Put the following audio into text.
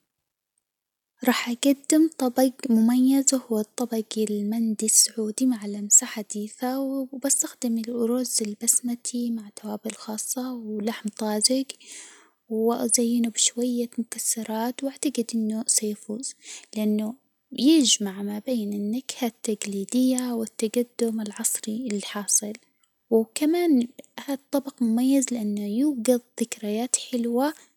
راح أجدم طبج مميز، وهو الطبج المندي السعودي مع لمسة حديثة، وباستخدم الأرز البسمتي مع توابل خاصة ولحم طازج، وأزينه بشوية مكسرات، وأعتجد إنه سيفوز لإنه يجمع ما بين النكهة التجليدية والتجدم العصري اللي حاصل، وكمان هالطبج مميز لأنه يوجظ ذكريات حلوة